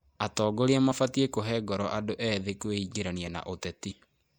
Atongoria mabatiĩ kũhe ngoro andũ ethĩ kwĩingĩrania na ũteti.